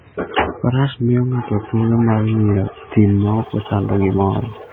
Faras miyo ng'ato thuolo mar ng'iyo thim maok ochando gimoro.